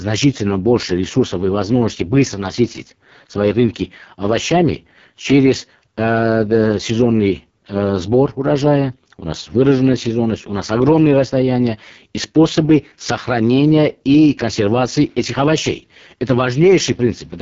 значительно больше ресурсов и возможности быстро насытить свои рынки овощами через э, сезонный э, сбор урожая, у нас выраженная сезонность, у нас огромные расстояния и способы сохранения и консервации этих овощей. Это важнейший принцип,